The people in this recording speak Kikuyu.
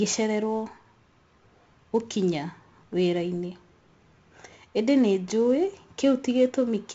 ngĩcererwo gũkinya wĩra-inĩ. Ĩndĩ nĩ njũĩ kĩu ti gĩtũmi